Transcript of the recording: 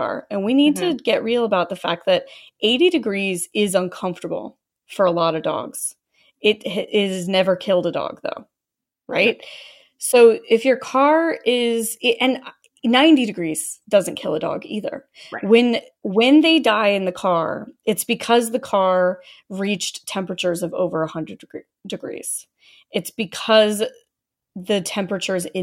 car. And we need mm-hmm. to get real about the fact that 80 degrees is uncomfortable for a lot of dogs. It is never killed a dog, though, right? Yeah. So if your car is, and uh, 90 degrees doesn't kill a dog either. Right. When when they die in the car, it's because the car reached temperatures of over 100 degree, degrees. It's because the temperatures in